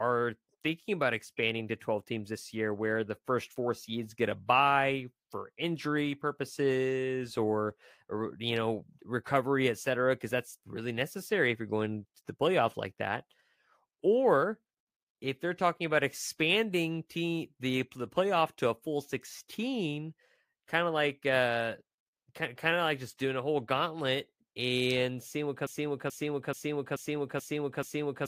are thinking about expanding to 12 teams this year where the first four seeds get a buy for injury purposes or, or you know recovery etc because that's really necessary if you're going to the playoff like that or if they're talking about expanding team the the playoff to a full 16 kind of like uh kind of like just doing a whole gauntlet and seeing what comes